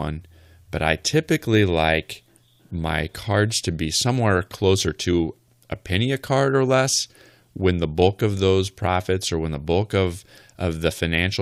one, but I typically like my cards to be somewhere closer to a penny a card or less when the bulk of those profits or when the bulk of of the financial